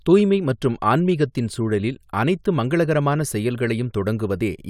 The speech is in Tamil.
தூய்மை மற்றும் ஆன்மீகத்தின் சூழலில் அனைத்து மங்களகரமான செயல்களையும் தொடங்குவதே